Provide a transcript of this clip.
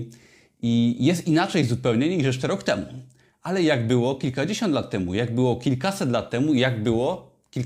i jest inaczej zupełnie niż jeszcze rok temu. Ale jak było kilkadziesiąt lat temu, jak było kilkaset lat temu, jak było kilka